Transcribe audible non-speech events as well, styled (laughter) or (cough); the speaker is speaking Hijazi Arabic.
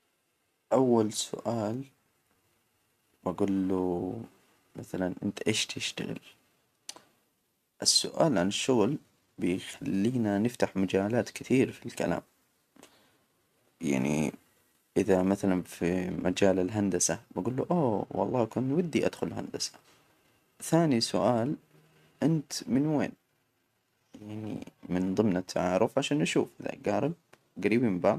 أول سؤال، بجول له مثلا أنت إيش تشتغل؟ (hesitation) السؤال عن الشغل، بخلينا نفتح مجالات كثير في الكلام. يعني إذا مثلا في مجال الهندسة بجول له آوه والله كان بودي أدخل الهندسة، ثاني سؤال أنت من وين؟ يعني من ضمن التعارف عشان نشوف الأجارب، جريبين من بعض